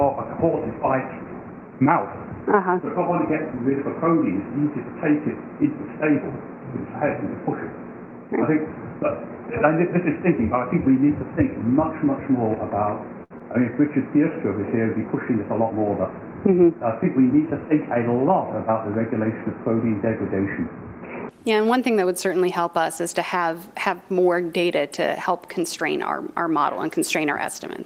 dog, a is by mouth. Uh-huh. So if I want to get rid of a pony, it's easier to take it into the stable with its head and to push it. I think, but, this is thinking, but I think we need to think much, much more about, I mean, if Richard Theostrup is here, he'll be pushing this a lot more, but mm-hmm. I think we need to think a lot about the regulation of protein degradation. Yeah, and one thing that would certainly help us is to have have more data to help constrain our, our model and constrain our estimates.